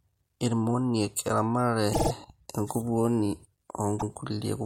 irmoniek, eramatare enkupuoni onkulie